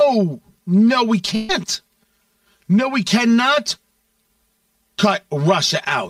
no, no, we can't. No, we cannot cut Russia out